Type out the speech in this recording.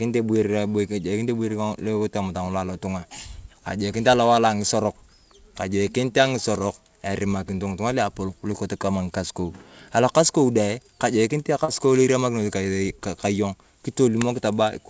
kajoikinit alowae alongisorok kajoikinit ekaskout eriamakinos ka yong kitolimok tama